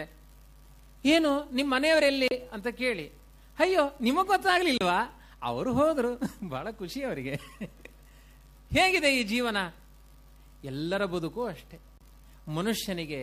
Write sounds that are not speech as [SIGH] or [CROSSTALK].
ಏನು ನಿಮ್ಮ ಮನೆಯವರೆಲ್ಲಿ ಅಂತ ಕೇಳಿ ಅಯ್ಯೋ ನಿಮಗೆ ಗೊತ್ತಾಗಲಿಲ್ವಾ ಅವರು ಹೋದರು ಭಾಳ [LAUGHS] ಖುಷಿ ಅವರಿಗೆ [LAUGHS] ಹೇಗಿದೆ ಈ ಜೀವನ ಎಲ್ಲರ ಬದುಕು ಅಷ್ಟೆ ಮನುಷ್ಯನಿಗೆ